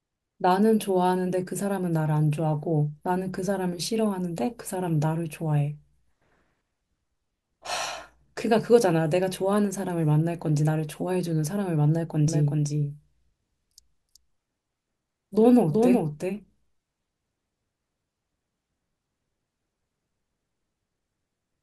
나는 좋아하는데 그 사람은 나를 안 좋아하고 나는 그 사람을 싫어하는데 그 사람은 나를 좋아해. 그가 그거잖아. 내가 좋아하는 사람을 만날 건지, 나를 좋아해주는 사람을 만날 건지. 너는 어때?